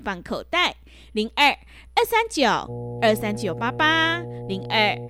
放口袋。零二二三九二三九八八零二